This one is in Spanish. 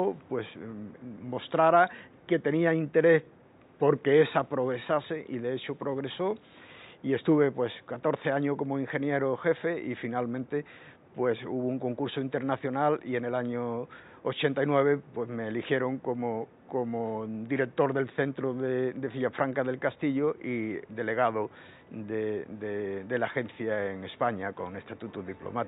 pues mm, mostrara que tenía interés porque esa progresase y de hecho progresó y estuve pues 14 años como ingeniero jefe y finalmente pues hubo un concurso internacional y en el año 89 pues me eligieron como, director del centro de, Villafranca del Castillo y delegado de la agencia en España con estatuto diplomático.